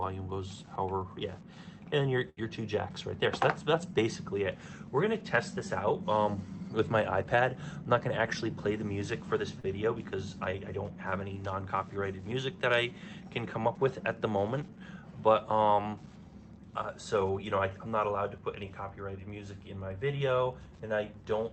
volume goes however, yeah. And your, your two jacks right there. So that's, that's basically it. We're gonna test this out. Um, with my iPad. I'm not gonna actually play the music for this video because I, I don't have any non-copyrighted music that I can come up with at the moment. But, um, uh, so, you know, I, am not allowed to put any copyrighted music in my video and I don't